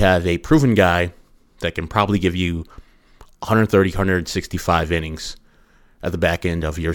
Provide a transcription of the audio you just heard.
have a proven guy that can probably give you 130, 165 innings at the back end of your